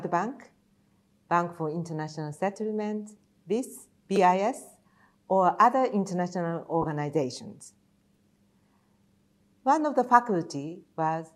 Bank, Bank for International Settlement, BIS, BIS, or other international organizations. One of the faculty was